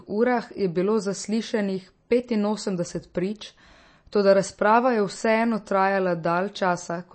urah je bilo zaslišanih petinosemdeset prič, toda razprava je vseeno trajala dalj časa,